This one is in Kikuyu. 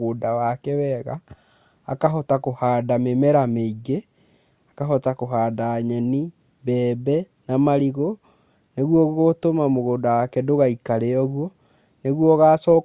mũgũnda wake wega akahota kũhanda mĩmera mĩingĩ akahota kũhanda nyeni, mbembe na marigũ nĩguo gũtũma mũgũnda wake ndũgaikĩre o ũguo nĩguo ũgacoka